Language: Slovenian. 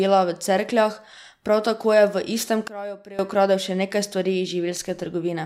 v Cerkljah, prav tako je v istem kraju prej ukradel še nekaj stvari iz živilske trgovine.